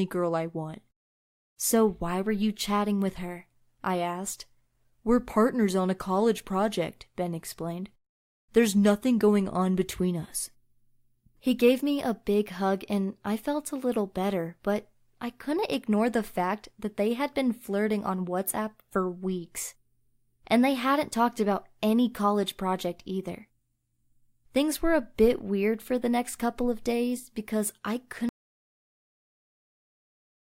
girl I want. So why were you chatting with her? I asked. We're partners on a college project, Ben explained. There's nothing going on between us. He gave me a big hug, and I felt a little better, but I couldn't ignore the fact that they had been flirting on WhatsApp for weeks and they hadn't talked about any college project either. Things were a bit weird for the next couple of days because I couldn't